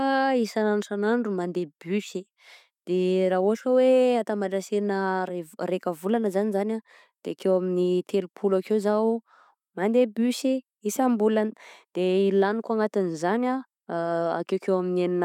isanandro isanandro mande bus, de ra ohatra atambatra ansela raika volana zany, zany de akeo amin'ny telo polo akeo zaho mande bus isam-bolana, de i laniko anatin'izay akekeo amin'ny enina